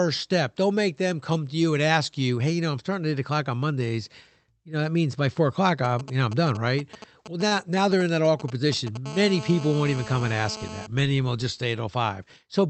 first step. Don't make them come to you and ask you, "Hey, you know, I'm starting at eight o'clock on Mondays." you know, that means by four o'clock, I'm, you know, I'm done, right? Well, now, now they're in that awkward position. Many people won't even come and ask you that. Many of them will just stay till five. So